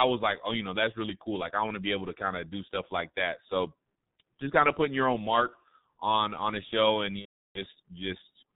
was like, oh, you know, that's really cool. Like I want to be able to kind of do stuff like that. So just kind of putting your own mark on on a show and you just just